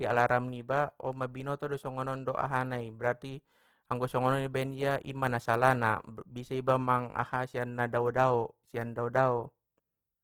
alaram niba, onma binoto do sanga aha na i berarti anggo songonon do ibaen ia ima na sala na, bisa iba mang aha sian na daodao- sian daodao.